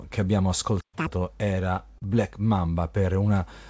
che abbiamo ascoltato era Black Mamba per una